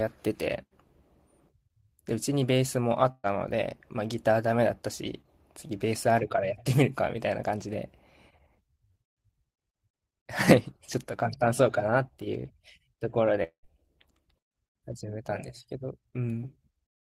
やってて、で、うちにベースもあったので、まあギターダメだったし、次ベースあるからやってみるかみたいな感じで、はい、ちょっと簡単そうかなっていうところで始めたんですけど、うん。